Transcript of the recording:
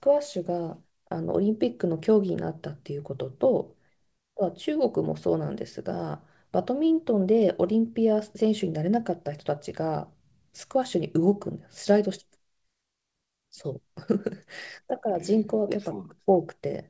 クワッシュがあのオリンピックの競技になったっていうことと、あとは中国もそうなんですが、バドミントンでオリンピア選手になれなかった人たちが、スクワッシュに動くんです、スライドしてそう。だから人口はえやーっぱそうなんです。多くて、